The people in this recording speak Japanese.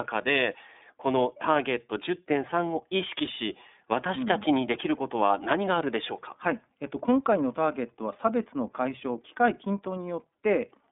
中で、このターゲット10.3を意識し私たちにできることは何があるでしょうか、うん、はいえっと、今回のターゲットは差別の解消機会均等によって